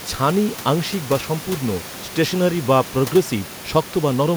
ছানি আংশিক বা সম্পূর্ণ, স্টেশনারি বা প্রোগ্রেসিভ, শক্ত বা নরম